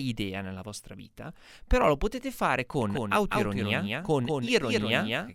idea nella vostra vita, però lo potete fare con autoironia, con ironia, che